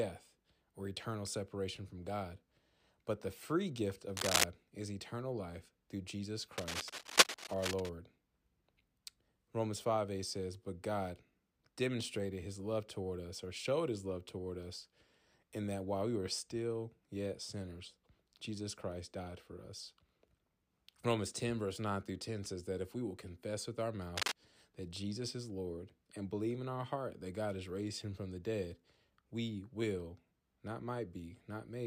death or eternal separation from God. But the free gift of God is eternal life through Jesus Christ our Lord. Romans 5 eight says, But God demonstrated his love toward us, or showed his love toward us, in that while we were still yet sinners, Jesus Christ died for us. Romans 10, verse 9 through 10 says that if we will confess with our mouth that Jesus is Lord and believe in our heart that God has raised him from the dead, we will, not might be, not